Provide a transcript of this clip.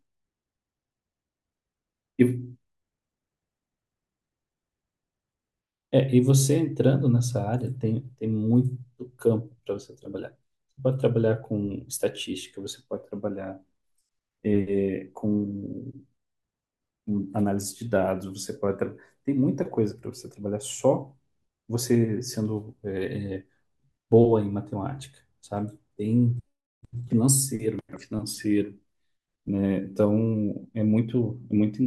E, é, e você entrando nessa área, tem, tem muito campo para você trabalhar. Você pode trabalhar com estatística, você pode trabalhar com um análise de dados, você pode. tra- Tem muita coisa para você trabalhar só você sendo é, é, boa em matemática, sabe? Tem financeiro, né? financeiro, né? Então é muito, é muito